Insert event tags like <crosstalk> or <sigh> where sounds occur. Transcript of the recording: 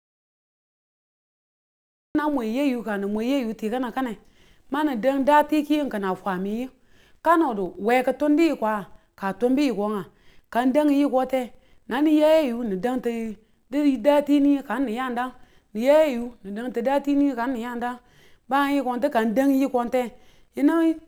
mang meyi yukan nang muye yu kane manu dang dati ki kinan fwami yim. Ka nodu we kitun diyiko a, ka tunbi yikong a? kan dang yiko te, nan di ayu gang ti <hesitation> dang tini ka n niyang da niya yu nang tida tini kang ni yan da <unintelligible> yiko ka dang yikong te, be